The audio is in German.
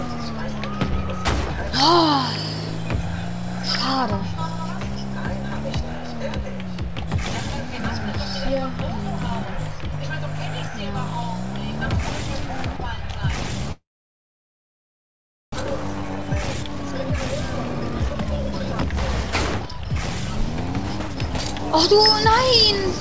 Ach du, nein!